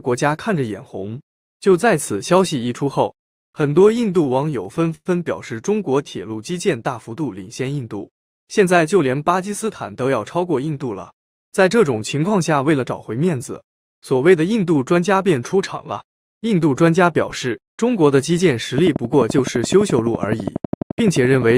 国家看着眼红。就在此消息一出后，很多印度网友纷纷表示，中国铁路基建大幅度领先印度，现在就连巴基斯坦都要超过印度了。在这种情况下，为了找回面子，所谓的印度专家便出场了。印度专家表示，中国的基建实力不过就是修修路而已，并且认为在我们